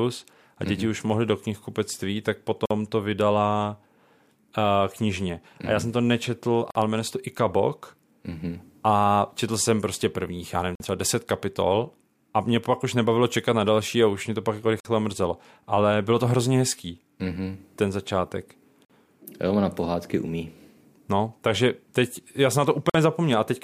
a děti mm-hmm. už mohly do knihkupectví, tak potom to vydala uh, knižně. Mm-hmm. A já mhm. jsem to nečetl, ale jmenuje se to Ikabok mm-hmm. a četl jsem prostě prvních, já nevím, třeba deset kapitol a mě pak už nebavilo čekat na další a už mě to pak jako rychle mrzelo. Ale bylo to hrozně hezký, mm-hmm. ten začátek. Jo, ona pohádky umí. No, takže teď, já jsem na to úplně zapomněl a teďka,